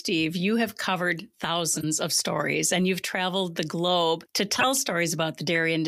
Steve, you have covered thousands of stories and you've traveled the globe to tell stories about the dairy